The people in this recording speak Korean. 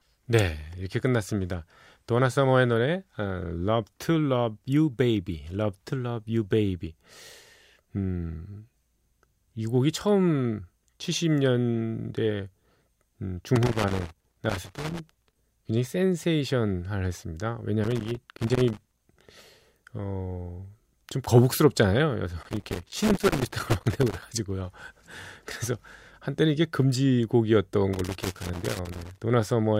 네, 이렇게 끝났습니다. 도나 서머의 노래 어, Love to Love You Baby, Love to Love You Baby. 음, 이 곡이 처음 70년대 음, 중후반에 나왔을 때 좀 굉장히 센세이션을했습니다 왜냐하면 이게 굉장히 어, 좀 거북스럽잖아요. 그래서 이렇게 신음소리 비슷한 걸막 내고 그래가지고요. 그래서 한때는 이게 금지곡이었던 걸로 기억하는데요. 네. 도나 서머의